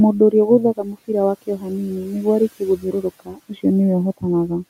Mũndũ ũrĩa ũgũthaga mũbira wake o hanini nĩguo arĩkie gũthiũrũrũka ũcio nĩwe ũhootanaga.